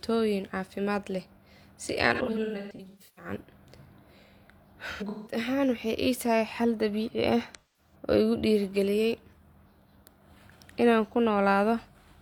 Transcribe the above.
cuntooyin caafimaad leh si aan u helo natiijo fiican guud ahaan waxay ii tahay xal dabiici ah oo igu dhiirrigeliya inaan ku noolaado